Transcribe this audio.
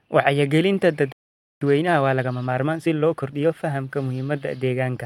Wacyigelinta dadweynaha waa lagama maarmaan si loo kordhiyo fahamka muhiimadda deegaanka.